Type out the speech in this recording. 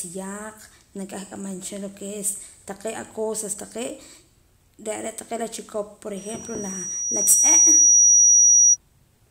tziyaq na kaj k'amaan cha lo que es taqee' a cosas taqee' re' re' taqee' la chikop por ejemplo la tz'e'.